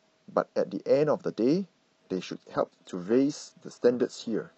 but at the end of the day they should help to raise the standards here